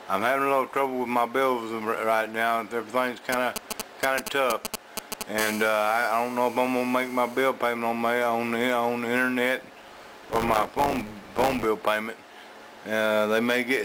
I'm having a little trouble with my bills right now. Everything's kind of kind of tough, and uh, I, I, don't know if I'm gonna make my bill payment on my on the on the internet for my phone phone bill payment. Uh, they may get,